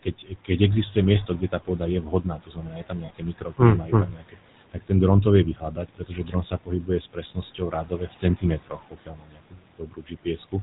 keď, keď existuje miesto, kde tá pôda je vhodná, to znamená, je tam nejaké mikroklima, mm, je tam mm. nejaké, tak ten dron to vie vyhľadať, pretože dron sa pohybuje s presnosťou rádové v centimetroch, pokiaľ má nejakú dobrú gps